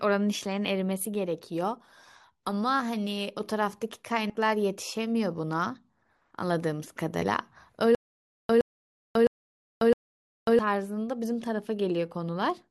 Oranın işlerin erimesi gerekiyor. Ama hani o taraftaki kaynaklar yetişemiyor buna. Anladığımız kadarıyla. Öyle tarzında bizim tarafa geliyor konular.